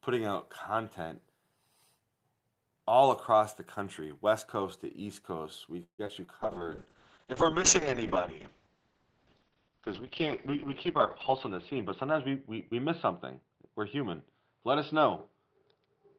putting out content all across the country, West Coast to East Coast. We got you covered. If we're missing anybody, because we can't, we, we keep our pulse on the scene, but sometimes we, we, we miss something. We're human. Let us know.